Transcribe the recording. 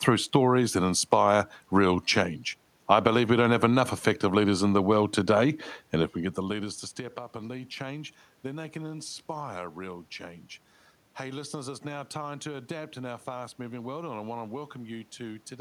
through stories that inspire real change. I believe we don't have enough effective leaders in the world today, and if we get the leaders to step up and lead change, then they can inspire real change. Hey, listeners, it's now time to adapt in our fast moving world, and I want to welcome you to